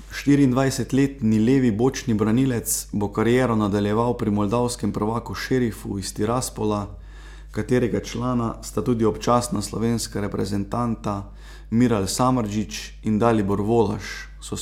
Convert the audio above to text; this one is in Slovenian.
Štiriindvajsetletni levi bočni branilec bo kariero nadaljeval pri moldavskem prvaku Šerifu iz Tiraspola, katerega člana sta tudi občasna slovenska reprezentanta Miral Samardžić in Dalibor Volaš, so